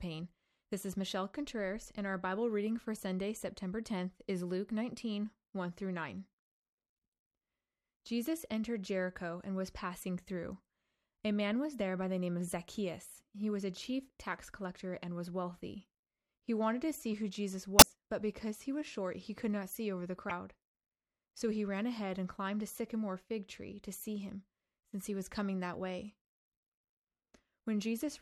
campaign. This is Michelle Contreras, and our Bible reading for Sunday, September 10th is Luke 19 1 through 9. Jesus entered Jericho and was passing through. A man was there by the name of Zacchaeus. He was a chief tax collector and was wealthy. He wanted to see who Jesus was, but because he was short, he could not see over the crowd. So he ran ahead and climbed a sycamore fig tree to see him, since he was coming that way. When Jesus